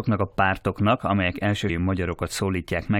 a pártoknak, amelyek elsősorban magyarokat szólítják